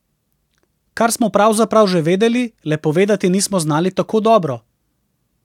Kar smo pravzaprav že vedeli, le povedati nismo znali tako dobro.